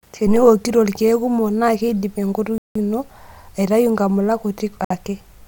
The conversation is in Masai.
Teniwokito ilkeek kumok naa keidip enkutuk ino aitayu nkamulak kuti ake.